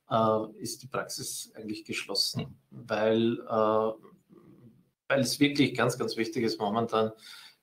äh, ist die Praxis eigentlich geschlossen, weil, äh, weil es wirklich ganz, ganz wichtig ist momentan,